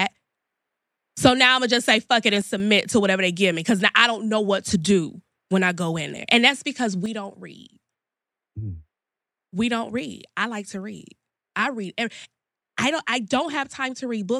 So now I'm gonna just say fuck it and submit to whatever they give me because now I don't know what to do when I go in there. And that's because we don't read. Mm. We don't read. I like to read. I read every- I don't I don't have time to read books.